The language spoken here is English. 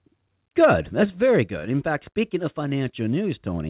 Good. That's very good. In fact, speaking of financial news, Tony,